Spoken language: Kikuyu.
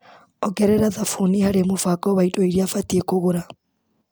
Ongerera thabũni harĩ mũbango wa indo iria batiĩ kũgũra .